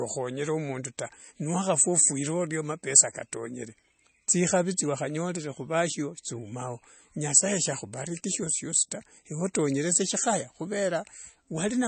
sokhonyere mundu taa niwakhafwa ofwire endio mapesa katongere. Thikhavi thiwakhanyorere huvasio thiumao. Ne nasaye sakhubarikie shioshi shioshi taa ewe otongere sa shikhaya khuvera walina